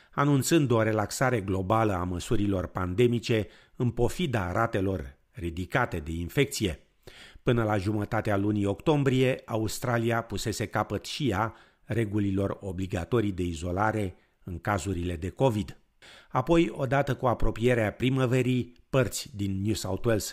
anunțând o relaxare globală a măsurilor pandemice în pofida ratelor ridicate de infecție. Până la jumătatea lunii octombrie, Australia pusese capăt și ea regulilor obligatorii de izolare în cazurile de COVID. Apoi, odată cu apropierea primăverii, părți din New South Wales